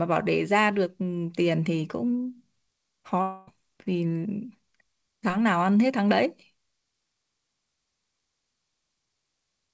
bảo để ra được ừ, tiền thì cũng khó vì tháng nào ăn hết tháng đấy